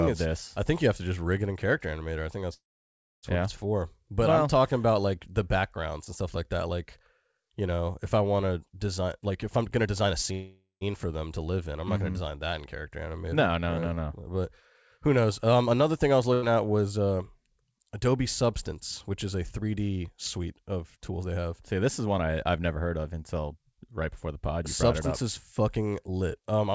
of this. I think you have to just rig it in Character Animator. I think that's what yeah. it's for. But well, I'm talking about like the backgrounds and stuff like that. Like you know if i want to design like if i'm going to design a scene for them to live in i'm not going to mm-hmm. design that in Character Animator No, no, no, no. but who knows um, another thing i was looking at was uh, adobe substance which is a 3d suite of tools they have See, this is one I, I've never heard of until right before the pod. You it up. substance is fucking lit um, i